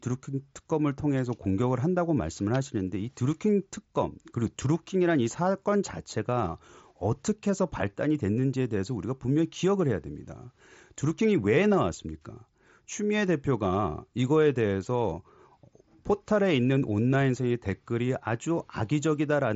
드루킹 특검을 통해서 공격을 한다고 말씀을 하시는데 이 드루킹 특검 그리고 드루킹이란 이 사건 자체가 어떻게 해서 발단이 됐는지에 대해서 우리가 분명히 기억을 해야 됩니다. 드루킹이 왜 나왔습니까? 추미애 대표가 이거에 대해서 포탈에 있는 온라인상의 댓글이 아주 악의적이다라는